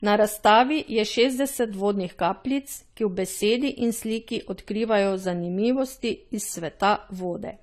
Na razstavi je šestdeset vodnih kapljic, ki v besedi in sliki odkrivajo zanimivosti iz sveta vode.